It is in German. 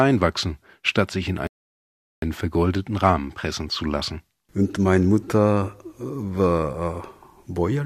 hineinwachsen, statt sich in einen vergoldeten Rahmen pressen zu lassen. Und meine Mutter äh, war äh, Bäuerin